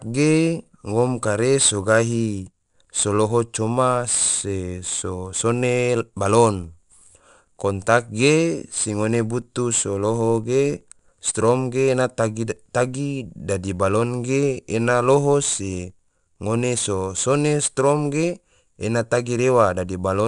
ge ngom kare so gahi so loho coma se so sone balon, kontak ge se ngone butu so loho ge strom ge ena tagi, dadi balon ge ena loho si ngone so sone strom ge ena tagi rewa dadi balon